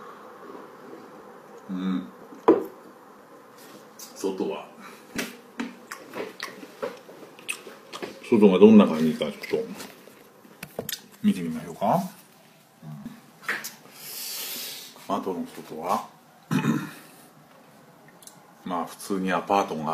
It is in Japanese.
うん、うん、外は外がどんな感じかちょっと見てみましょうか、うん、窓の外は まあ普通にアパートが